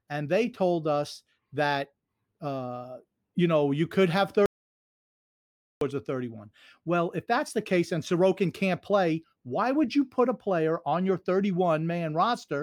and they told us that, uh, you know, you could have 31 towards the 31. Well, if that's the case and Sorokin can't play, why would you put a player on your 31 man roster